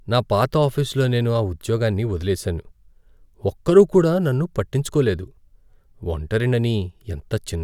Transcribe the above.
నా పాత ఆఫీసులో నేను ఆ ఉద్యోగాన్ని వదిలేశాను. ఒక్కరూ కూడా నన్ను పట్టించుకోలేదు. ఒంటరినని ఎంత